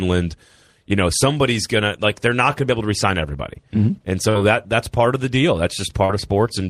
Granlund. You know, somebody's gonna like they're not gonna be able to resign everybody, mm-hmm. and so that that's part of the deal. That's just part of sports, and